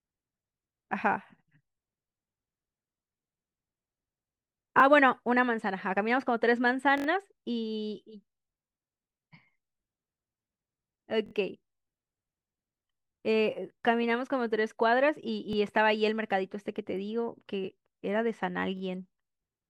ajá. Ah, bueno, una manzana. ajá, Caminamos como tres manzanas y, y- ok, eh, caminamos como tres cuadras y, y estaba ahí el mercadito este que te digo, que era de San Alguien,